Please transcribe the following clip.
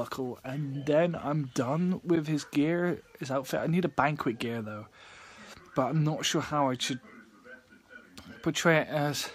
buckle and then I'm done with his gear, his outfit. I need a banquet gear though but I'm not sure how I should portray it as.